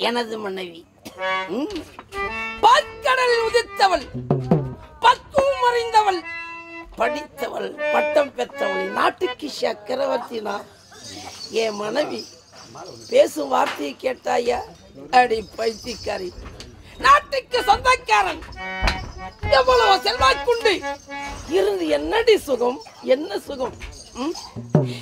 எனது மனைவி பற்கடலில் உதித்தவள் பத்தும் அறிந்தவள் படித்தவள் பட்டம் பெற்றவள் நாட்டுக்கு சக்கரவர்த்தி நான் என் மனைவி பேசும் வார்த்தையை கேட்டாயா அடி பைத்தியக்காரி நாட்டுக்கு சொந்தக்காரன் எவ்வளவு செல்வாக்குண்டு இருந்து என்னடி சுகம் என்ன சுகம்